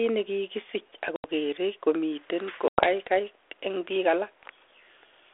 nekikisich ak kogere komiten ko kaikai en pik alak